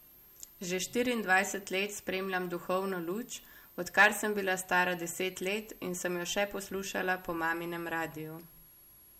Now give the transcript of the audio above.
Že štiriindvajset let spremljam Duhovno luč, odkar sem bila stara deset let in sem jo še poslušala po maminem radiu.